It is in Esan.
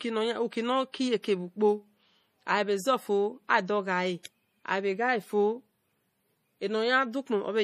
no kiyeke bhi ukpo agha zofo adogha le eni oyandu kpon obhe